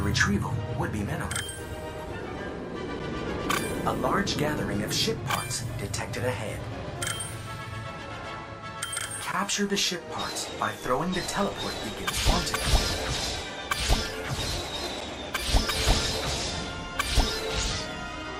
retrieval would be minimal. A large gathering of ship parts detected ahead. Capture the ship parts by throwing the teleport beacon. onto them.